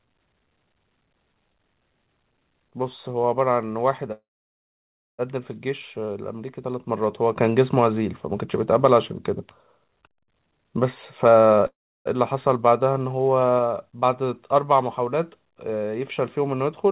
بص هو عبارة عن واحد قدم في الجيش الأمريكي ثلاث مرات هو كان جسمه هزيل فما كانش بيتقبل عشان كده بس فاللي حصل بعدها إن هو بعد أربع محاولات آه، يفشل فيهم إنه يدخل